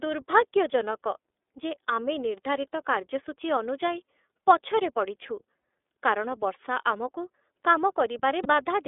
ଦୁର୍ଭାଗ୍ୟଜନକ ଯେ ଆମେ ନିର୍ଦ୍ଧାରିତ କାର୍ଯ୍ୟସୂଚୀ ଅନୁଯାୟୀ ପଛରେ ପଡ଼ିଛୁ, କାରଣ ବର୍ଷା ଆମକୁ କାମ କରିବାରେ ବାଧା